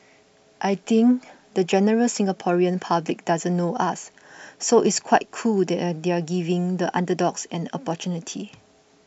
I think the general Singaporean public doesn't know us so it's quite cool that they're there giving the underdogs an opportunity